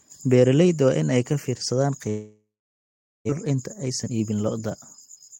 Beeralayda waa in ay ka fiirsadaan hor inta aysan iibin lo'da.